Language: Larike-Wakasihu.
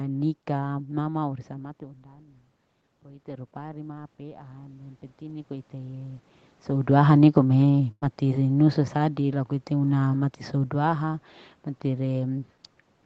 nika mama urusan mate undana toite rupari ma peaa yang penting iko itae su duhaa niko me mati rinusu sadi laku ite una mati suduhaa mati ree